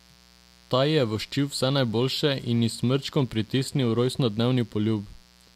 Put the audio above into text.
Ta ji je voščil vse najboljše in ji s smrčkom pritisnil rojstnodnevni poljub.